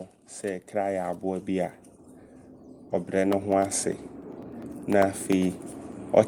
Sɛ kra yɛ aboa bia ɔbrɛ ne ho ase. Na afei